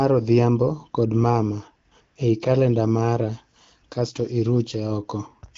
mar odhiambo kod mama ei kalenda mara kasto iruche oko